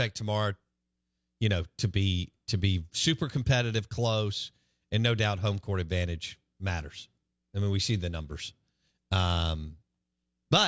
tomorrow, you know, to be to be super competitive, close, and no doubt home court advantage matters. I mean, we see the numbers. Um, but